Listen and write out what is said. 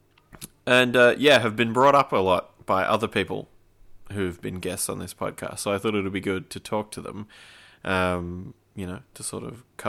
and uh, yeah, have been brought up a lot by other people who've been guests on this podcast. So I thought it would be good to talk to them, um, you know, to sort of